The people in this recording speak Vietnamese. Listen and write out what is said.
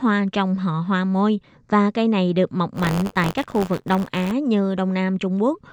hoa trong họ hoa môi và cây này được mọc mạnh tại các khu vực Đông Á như Đông Nam Trung Quốc,